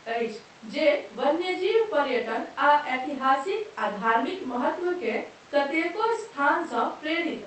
अछि, जे वन्यजीव पर्यटन आ ऐतिहासिक आ धार्मिक महत्व के कतेको स्थानसँ प्रेरित